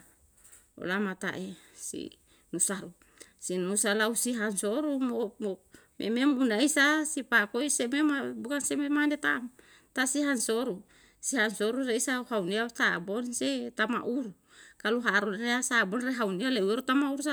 olamata'e si usahu, si nunusa lau siha soro mo mok. Memem unai sa sipakoe se me mal, bukan se me mane tam, ta si han soro, sihansoro reisa kauniya sabon se tamauru, kalu harusnya sabon hauniya leuweru ta mau